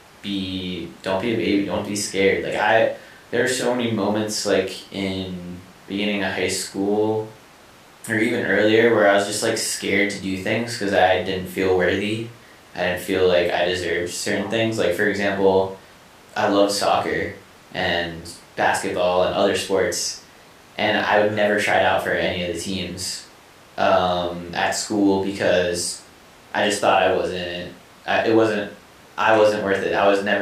be don't be a baby don't be scared like i there are so many moments like in beginning of high school or even earlier where i was just like scared to do things because i didn't feel worthy i didn't feel like i deserved certain things like for example i loved soccer and basketball and other sports and i would never try it out for any of the teams um, at school because i just thought i wasn't I, it wasn't I wasn't worth it. I was never.